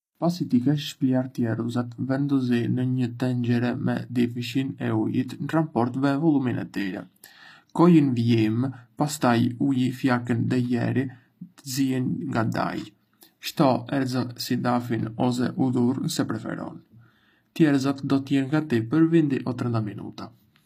Pasi t'i kesh shpëlarë thjerrëzat, vendosi në një tenxhere me dyfishin e ujit në raport me vëllimin e tyre. Çoji në vlim, pastaj ul flakën dhe lëri të ziejnë ngadalë. Shto erëza si dafinë ose hudhër nëse preferon. Thjerrëzat do të jenë gati për njëzet-tridhjet minuta.